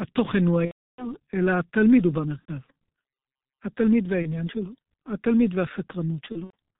התוכן הוא אלא התלמיד הוא במרכז. התלמיד והעניין שלו, התלמיד והסקרנות שלו,